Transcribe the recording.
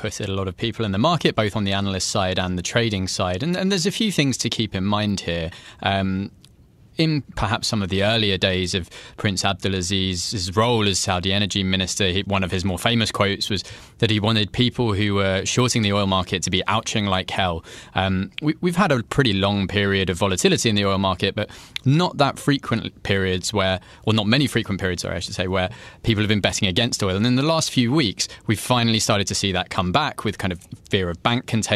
for a lot of people in the market, both on the analyst side and the trading side. And, and there's a few things to keep in mind here. Um, in perhaps some of the earlier days of Prince Abdulaziz's role as Saudi energy minister, he, one of his more famous quotes was that he wanted people who were shorting the oil market to be ouching like hell. Um, we, have had a pretty long period of volatility in the oil market, but not that frequent periods where, or not many frequent periods, sorry, I should say, where people have been betting against oil. And in the last few weeks, we've finally started to see that come back with kind of fear of bank